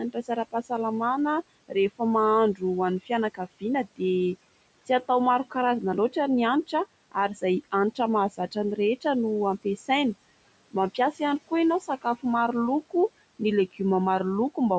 hanitra sy ara-pahasalamana rehefa mahandro ho an'ny fianakaviana de tsy atao maro karazana loatra ny hanitra ary izay hanitra izay mahazatra ny rehetra no ampiasaina. Mampiasa ihany koa enao sakafo maro loko, ny legioma maro loka mba